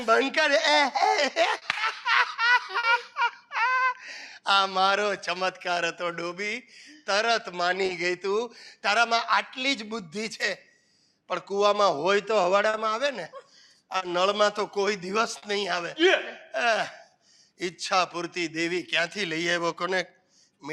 બંધ કર આ મારો ચમત્કાર હતો ડોબી તરત માની ગઈ તું તારામાં આટલી જ બુદ્ધિ છે પણ કૂવામાં હોય તો હવાડામાં આવે ને આ નળમાં તો કોઈ દિવસ નહીં આવે ઈચ્છા પૂરતી દેવી ક્યાંથી લઈ આવ્યો કોને